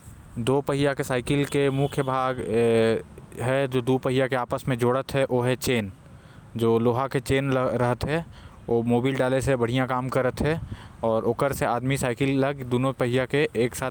दो पहिया साइकिल के मुख्य भाग हे ओह चैन जो दो पहिया ला जोड़ते आऊ। ओ चैन लोहा के रहते जो मोबिल डाले से अच्छा काम करते आऊ ए चैन